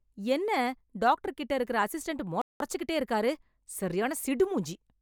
என்ன டாக்டர் கிட்ட இருக்க அசிஸ்டன்ட் மொறச்சுகிட்டே இருக்காரு, சரியான சிடு மூஞ்சி.